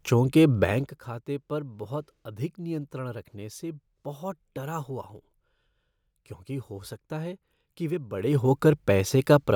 बच्चों के बैंक खाते पर बहुत अधिक नियंत्रण रखने से बहुत डरा हुआ हूँ क्योंकि हो सकता है कि वे बड़े हो कर पैसे का